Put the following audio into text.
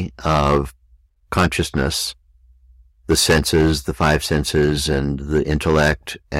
of consciousness, the senses, the five senses, and the intellect,